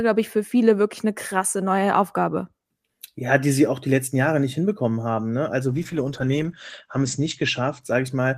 glaube ich, für viele wirklich eine krasse neue Aufgabe. Ja, die sie auch die letzten Jahre nicht hinbekommen haben. Ne? Also wie viele Unternehmen haben es nicht geschafft, sage ich mal,